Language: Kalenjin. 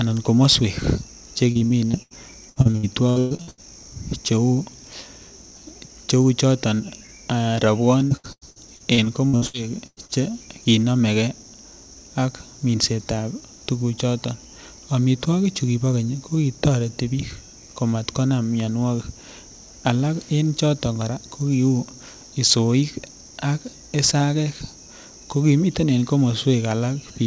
Anan komoswek Che kimine amitwogik cheu choto robwonik en komoswek Che kinome ge ak minsetab tuguchoto amitwogik Che kibo keny ko ki toreti bik komat konam mianwogik alak en choto kora ko kiu isoik ak I sagek ko kimiten en komoswek alak bik